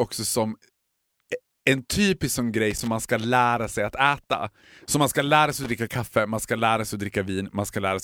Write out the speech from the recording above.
också som en typisk sån grej som man ska lära sig att äta. Så man ska lära sig att dricka kaffe, man ska lära sig att dricka vin, man ska lära